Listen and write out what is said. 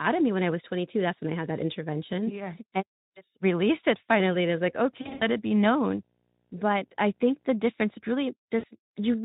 out of me when I was 22. That's when I had that intervention. Yeah, and just released it finally. And I was like, okay, let it be known. But I think the difference really does. You